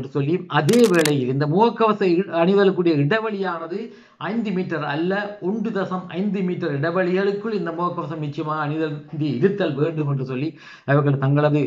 என்று சொல்லி அதே வேளையில் இந்த முகக்கவச அணிதலுக்குரிய இடைவெளியானது ஐந்து மீட்டர் அல்ல ஒன்று தசம் ஐந்து மீட்டர் இடைவெளிகளுக்குள் இந்த முகக்கவசம் நிச்சயமாக அணிதல் இருத்தல் வேண்டும் என்று சொல்லி அவர்கள் தங்களது